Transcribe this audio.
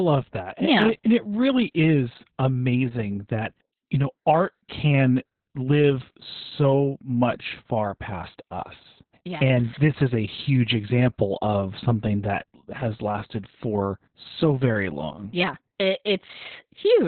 love that. Yeah. and it, and it really is amazing that, you know, art can live so much far past us. Yes. And this is a huge example of something that has lasted for so very long. Yeah. It, it's huge.